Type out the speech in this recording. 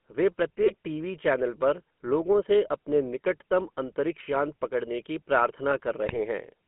वे प्रत्येक TV channel पर, लोगों से अपने निकट तम अन्तरिक्ष यान पकड़ने की प्रार्थना कर रहे हैं